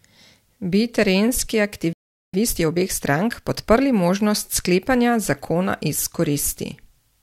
Bi terenski aktivisti obeh strank podprli možnost sklepanja zakona iz koristi?